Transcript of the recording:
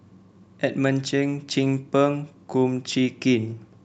Edmund Cheng Chin Peng Kum Chee Kin